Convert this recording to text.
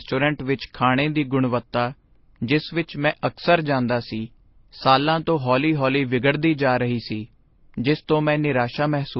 restaurant ਵਿਚ ਖਾਣੇ ਦੀ ਗੁਣਵੱਤਾ, ਜਿਸ ਵਿਚ ਮੈਂ ਅਕਸਰ ਜਾਂਦਾ ਸੀ, ਸਾਲਾਂ ਤੋਂ ਹੌਲੀ ਹੌਲੀ ਵਿਗੜਦੀ ਜਾ ਰਹੀ ਸੀ, ਜਿਸ ਤੋਂ ਮੈਂ ਨਿਰਾਸ਼ਾ ਮਹਿਸੂਸ